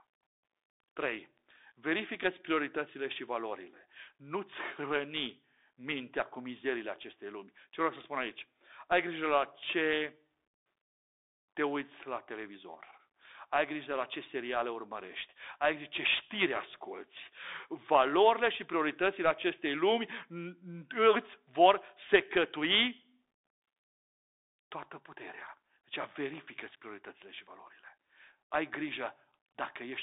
3. Verifică-ți prioritățile și valorile. Nu-ți hrăni mintea cu mizerile acestei lumi. Ce vreau să spun aici? Ai grijă la ce te uiți la televizor ai grijă de la ce seriale urmărești, ai grijă ce știri asculți. Valorile și prioritățile acestei lumi îți vor secătui toată puterea. Deci verifică-ți prioritățile și valorile. Ai grijă dacă ești